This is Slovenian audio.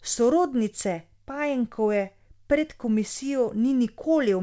Sorodnice Pajenkove pred komisijo ni nikoli